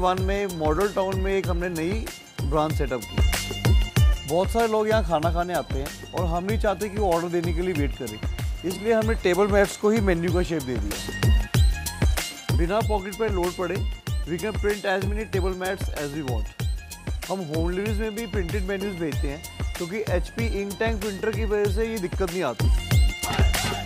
में model town में एक हमने नई ब्रांच सेटअप की बहुत सारे लोग यहाँ खाना खाने आते हैं और हम ही चाहते हैं कि वो ऑर्डर देने के लिए वेट करें इसलिए हमने टेबल मैप्स को ही मेन्यू का शेप दे दिया बिना पॉकेट पर लोड पड़े we can print as many table maps as we want हम होम डिलीवरीज में भी प्रिंटेड मेन्यूज भेजते हैं क्योंकि H P ink tank printer की वजह से ये दिक्कत नहीं आती